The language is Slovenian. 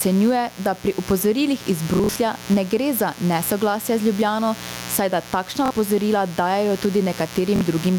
ocenjuje, da pri opozorilih iz Bruslja ne gre za nesoglasja z Ljubljano, saj da takšna opozorila dajejo tudi nekaterim drugim